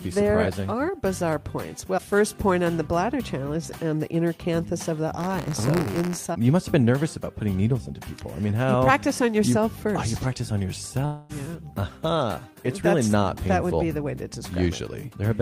be there surprising? There are bizarre points. Well, first point on the bladder channel is on the inner canthus of the eye. So oh. inside. You must have been nervous about putting needles into people. I mean, how? You practice on yourself you, first. Oh, you practice on yourself. Yeah. Uh huh. It's That's, really not painful. That would be the way to describe Usually. it. Usually. There have